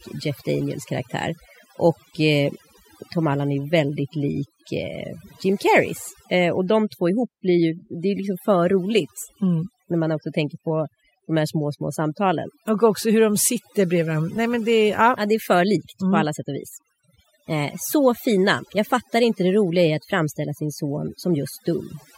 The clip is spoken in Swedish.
Jeff Daniels karaktär. Och eh, Tom Allan är väldigt lik eh, Jim Carreys. Eh, och de två ihop blir ju, det är liksom för roligt. Mm. När man också tänker på de här små, små samtalen. Och också hur de sitter bredvid varandra. Nej, men det, ja. Ja, det är för likt mm. på alla sätt och vis. Eh, så fina. Jag fattar inte det roliga i att framställa sin son som just dum